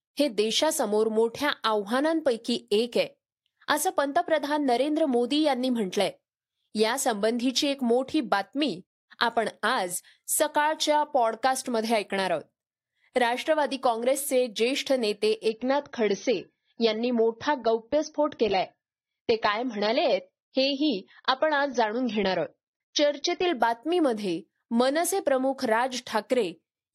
हे देशासमोर मोठ्या आव्हानांपैकी एक आहे असं पंतप्रधान नरेंद्र मोदी यांनी म्हटलंय यासंबंधीची एक मोठी बातमी आपण आज सकाळच्या पॉडकास्टमध्ये ऐकणार आहोत राष्ट्रवादी काँग्रेसचे ज्येष्ठ नेते एकनाथ खडसे यांनी मोठा गौप्यस्फोट केलाय ते काय म्हणाले आहेत हेही आपण आज जाणून घेणार आहोत चर्चेतील बातमीमध्ये मनसे प्रमुख राज ठाकरे